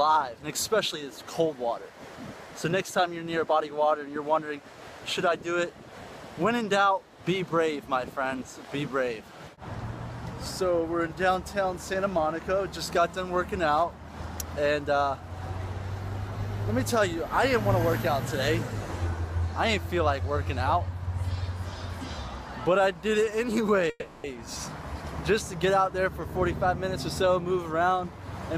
alive, and especially it's cold water. So next time you're near a body of water and you're wondering, should I do it? When in doubt, be brave, my friends, be brave. So we're in downtown Santa Monica, just got done working out, and uh, let me tell you, I didn't want to work out today. I didn't feel like working out, but I did it anyways, just to get out there for 45 minutes or so, move around, and